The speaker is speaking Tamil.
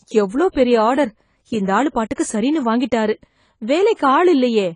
எவ்வளோ பெரிய ஆர்டர் இந்த ஆளு பாட்டுக்கு சரின்னு வாங்கிட்டாரு வேலைக்கு ஆள் இல்லையே